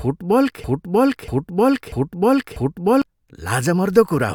football लाजमर्दो कुरा